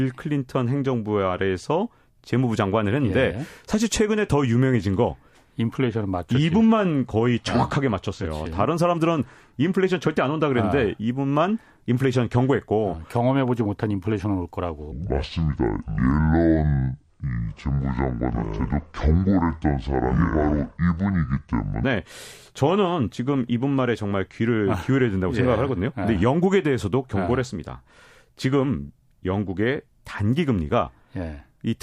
클린턴 행정부 아래에서 재무부 장관을 했는데 사실 최근에 더 유명해진 거 인플레이션을 맞췄죠. 이분만 거의 아, 정확하게 맞췄어요. 그치. 다른 사람들은 인플레이션 절대 안 온다 그랬는데 아. 이분만 인플레이션 경고했고 아, 경험해보지 못한 인플레이션 올 거라고. 맞습니다. 음. 옐런 이 재무장관한테도 예. 경고를 했던 사람이 예. 바로 이분이기 때문에 저는 지금 이분 말에 정말 귀를 아. 기울여야 된다고 아. 생각을 하거든요. 예. 근데 영국에 대해서도 경고를 예. 했습니다. 지금 영국의 단기 금리가 예. 이